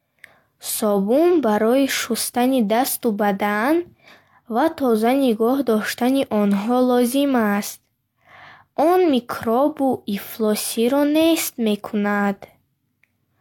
Собун барои шустани дасту бадан ва тоза нигоҳ доштани онҳо лозим аст. Он микробу ифлосиро нест мекунад.